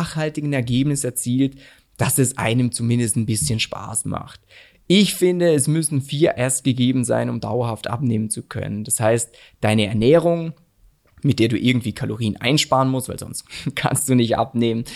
nachhaltigen Ergebnis erzielt, dass es einem zumindest ein bisschen Spaß macht. Ich finde, es müssen vier S gegeben sein, um dauerhaft abnehmen zu können. Das heißt, deine Ernährung, mit der du irgendwie Kalorien einsparen musst, weil sonst kannst du nicht abnehmen,